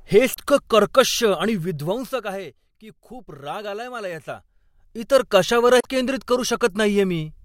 हे इतकं कर्कश्श आणि विध्वंसक आहे की खूप राग आलाय मला याचा. इतर कशावरही केंद्रित करू शकत नाहीये मी.